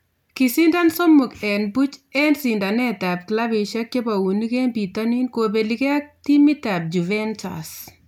kisindan somok en puch en sindaneet ap klapisiek chepaunig e pitanin kopeligee ak timitap Juventus